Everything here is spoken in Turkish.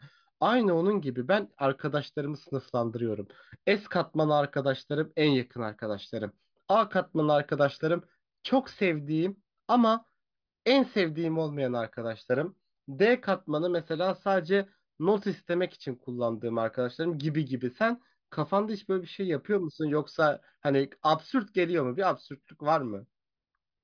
Aynı onun gibi ben arkadaşlarımı sınıflandırıyorum. S katmanı arkadaşlarım en yakın arkadaşlarım. A katmanı arkadaşlarım çok sevdiğim ama en sevdiğim olmayan arkadaşlarım. D katmanı mesela sadece not istemek için kullandığım arkadaşlarım gibi gibi. Sen kafanda hiç böyle bir şey yapıyor musun? Yoksa hani absürt geliyor mu? Bir absürtlük var mı?